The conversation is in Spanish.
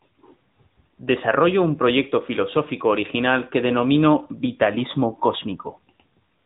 Desarrollo un proyecto filosófico original que denomino Vitalismo Cósmico.